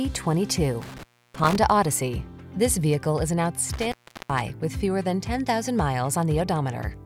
2022 Honda Odyssey. This vehicle is an outstanding with fewer than 10,000 miles on the odometer.